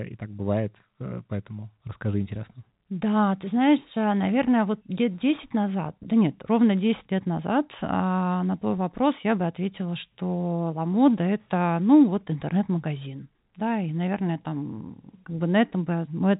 и так бывает, э, поэтому расскажи интересно. Да, ты знаешь, э, наверное, вот лет 10 назад, да нет, ровно 10 лет назад а, на твой вопрос я бы ответила, что Ламода это, ну, вот интернет-магазин. Да, и, наверное, там как бы на этом бы мой